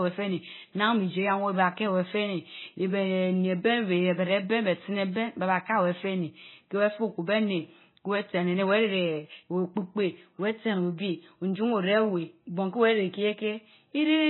wèh afeeni, nnaan ijie wór ba kèh weh afeenu. rebé ni ebien, bé ré ebien, bé tsin ebien bé ba ka wéh afeeni. kèh wéh Fae akwo bien néh, wen tsen anen wes rék fal okpikpeh, wah tsen úbi, Junweh oreg ewan bon teen weh ré rikkie ken, irel